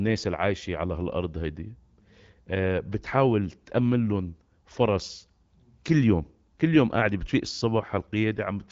للناس العايشه على هالارض هيدي آه، بتحاول تامن لهم فرص كل يوم كل يوم قاعده بتفيق الصبح على القياده عم